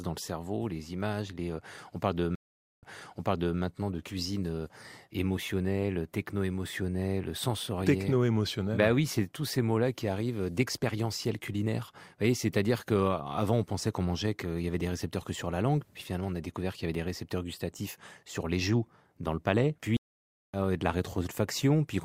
dans le cerveau, les images. Les, euh, on parle de, maintenant de cuisine euh, émotionnelle, techno-émotionnelle, sensorielle. Techno-émotionnelle. Bah oui, c'est tous ces mots-là qui arrivent d'expérientiel culinaire. Vous voyez, c'est-à-dire qu'avant, euh, on pensait qu'on mangeait qu'il y avait des récepteurs que sur la langue. Puis finalement, on a découvert qu'il y avait des récepteurs gustatifs sur les joues dans le palais, puis a de la rétrofaction, puis qu'on